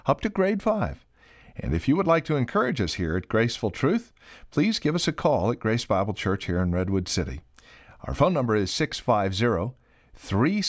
up to grade 5. And if you would like to encourage us here at Graceful Truth, please give us a call at Grace Bible Church here in Redwood City. Our phone number is 650